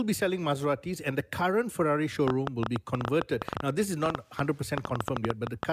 be selling Maseratis, and the current Ferrari showroom will be converted. Now, this is not 100% confirmed yet, but the